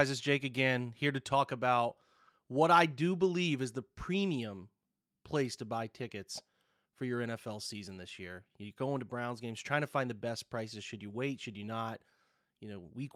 It's Jake again, here to talk about what I do believe is the premium place to buy tickets for your NFL season this year. You're going to Browns games, trying to find the best prices. Should you wait? Should you not? You know, week